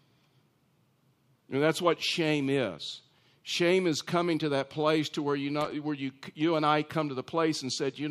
And that's what shame is. Shame is coming to that place to where you know where you you and I come to the place and said, "You